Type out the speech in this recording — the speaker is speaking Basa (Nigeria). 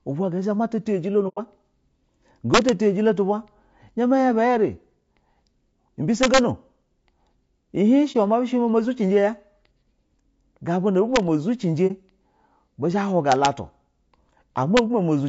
uba ga zha mata tijajailo nu uba izha ma hin bu ayari bise gono i hin bushe bumamla zucinja ya gab u nab u mama zucija bu zha ba bunga ulatu, ama abu mamo